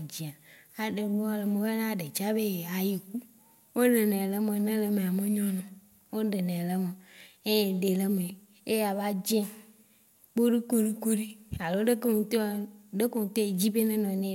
dzea, a ɖe nua mua ɖe dzea be ya yeku. Wo ɖenɛ le me ne ele mea me nyɔnao. O ɖenɛ le me. Eye eɖe leme eya va dzẽ ya kpoɖi koɖikoɖikoɖi. Alo ɖeke wo ŋtɔ-ɖeke wo ŋtɔ edzi be ne nɔ nɛ